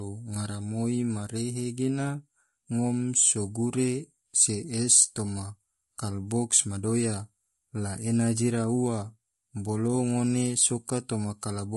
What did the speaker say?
ngaramoi marehe gena ngom so gure se toma kalboks madoya, la ena jira ua, bolo ngone soka toma kalboks